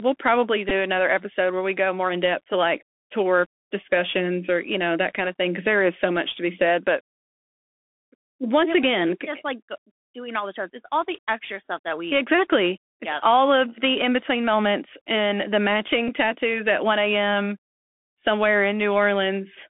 we'll probably do another episode where we go more in depth to like tour discussions or, you know, that kind of thing because there is so much to be said, but once again, just like doing all the stuff, it's all the extra stuff that we Exactly. Yeah. All of the in between moments and the matching tattoos at 1 a.m. somewhere in New Orleans